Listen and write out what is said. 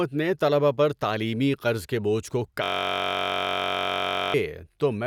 نے طلبہ پر تعلیمی قرض کے بوجھ کو کم کیے تو میں